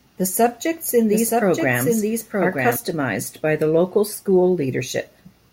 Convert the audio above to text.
These subjects in these programmes are customised by the local school leadership.